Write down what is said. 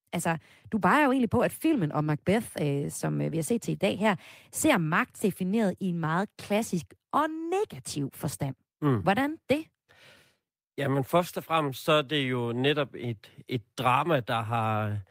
Altså, du peger jo egentlig på, at filmen om Macbeth, øh, som øh, vi har set til i dag her, ser magt defineret i en meget klassisk og negativ forstand. Mm. Hvordan det? Jamen, først og fremmest, så er det jo netop et, et drama, der har,